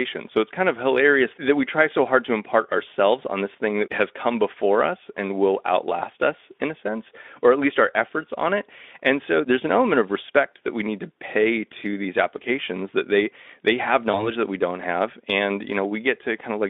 So it's kind of hilarious that we try so hard to impart ourselves on this thing that has come before us and will outlast us in a sense, or at least our efforts on it. And so there's an element of respect that we need to pay to these applications that they they have knowledge that we don't have and you know, we get to kind of like